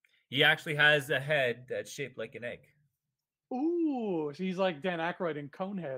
He actually has a head that's shaped like an egg. Ooh, so he's like Dan Aykroyd in Coneheads.